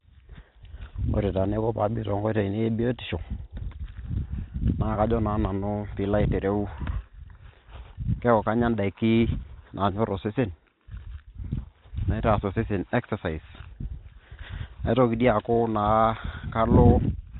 Ore tenaa enaiko paabik tonkoitoii ainei ebiotisho, na kajo naa nanu pilo aitereu, keeku kanya idaiki nanyor osesen. Naitaas osesen exercise. Naitoki dii aku naa kalo